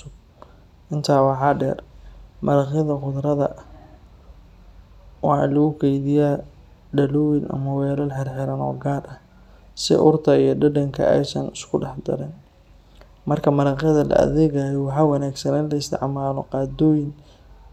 Intaa waxaa dheer, maraqyada khudradda ah waa in lagu keydiyaa dhalooyin ama weelal xirxiran oo gaar ah, si urta iyo dhadhanka aysan u isku dhex darin. Marka maraqyada la adeegayo, waxaa wanaagsan in la isticmaalo qaadooyin